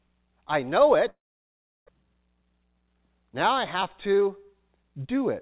I know it. Now I have to do